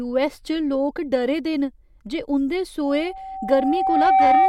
US च लोक डरे दे न जे उं'दे सोहे गर्म कोला गर्म